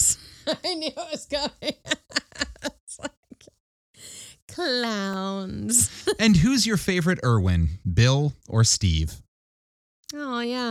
clowns. I knew it was coming. like, clowns. and who's your favorite Irwin, Bill or Steve? Oh, yeah.